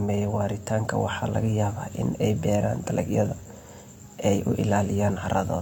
qiimeeya waaritaanka waxa laga yaabaa in ay beeraan dalagyada ay u ilaaliyaan carradooda.